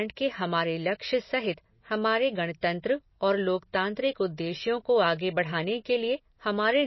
के हमारे लक्ष्य सहित हमारे गणतंत्र और लोकतांत्रिक उद्देश्यों को आगे बढ़ाने के लिए हमारे